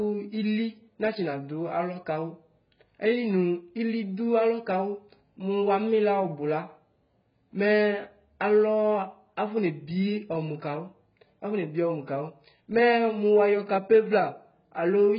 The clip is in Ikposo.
ili natsina du alɔ ayinu ili du alɔ kawʋ mu wamila ɔbʋ la mɛ alɔ afɔnebi ɔmu kawʋ, afɔnebi ɔmu kawʋ, mɛ mu wayɔ kapevla alo